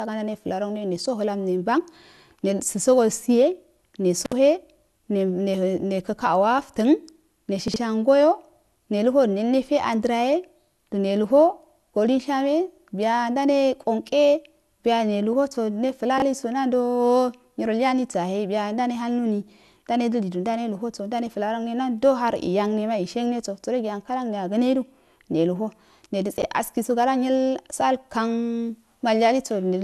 saga ndane flan rohgneneso həlam flan ronghe neso həlam nemban nebogolsiye nesohe nekə nekəka aftən neshushəngoya ne lugoli nennefe andray du neluho so lunsham biya ndane konkeye buya neluaso nefla a luso nado nyiralyamniso ndane hando nyi ndanedilidu ndah eluho so ndane flaranghe nado har iyanghe ema eshegnebo sərogi ankalanghe agənedu neluho nedətse gara nyil sa'al kan malyalu sodu nedo